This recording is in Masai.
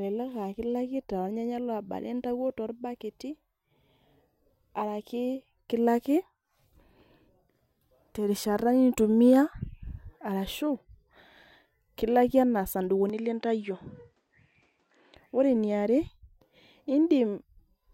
,elelek kilaki tornyanya looba lintayio torbaketi ,orashu kilaki terishata nintumiya arashu kilaki enaa sandukuni lintayio. Ore eniare indim